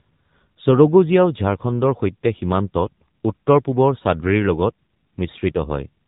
সৰগুজিয়াও ঝাৰখণ্ডৰ সৈতে সীমান্তত উত্তৰ-পূবৰ চাদ্ৰী লগত মিশ্ৰিত হয়।